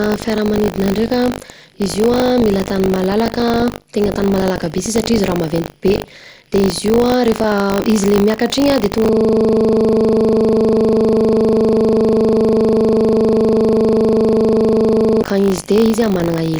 fiaramanidina ndreka an izy io an mila tany malalaka an, tegna tany malalaka be si satria izy raha maventy be, de izy io an rehefa izy le miakatra iny an de tonga akany izy de izy io an manana